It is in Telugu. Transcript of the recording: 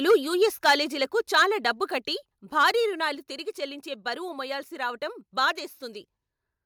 యుఎస్ కాలేజీలకు చాలా డబ్బు కట్టి, భారీ రుణాలు తిరిగి చెల్లించే బరువు మొయ్యాల్సి రావటం బాధేస్తుంది.